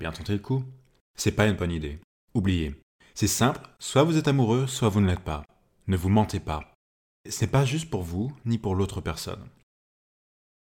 bien tenter le coup. C'est pas une bonne idée. Oubliez. C'est simple, soit vous êtes amoureux, soit vous ne l'êtes pas. Ne vous mentez pas. Ce n'est pas juste pour vous, ni pour l'autre personne.